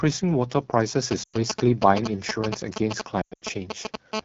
increasing water prices is basically buying insurance against climate change